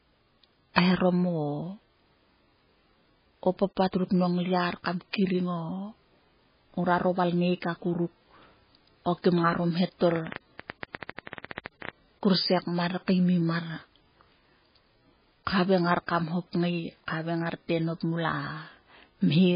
kaeharom o papat ruk nong la yar kamkiring nguaro valngek a kuruit ko kim ngaro mhetor kursekmar kaimim mar khaveing ngar kam hop kngai khavaing ngate nop mula mhe